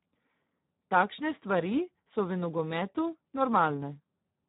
Takšne stvari so v nogometu normalne.